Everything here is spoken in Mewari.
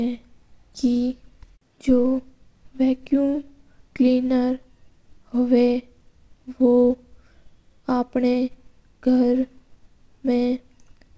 जो vacuum cleaner हवे जकी अपना घर मा